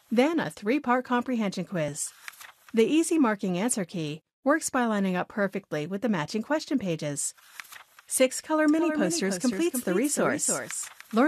then a three part comprehension quiz. The Easy Marking Answer Key works by lining up perfectly with the matching question pages. Six color mini posters completes the resource. Learn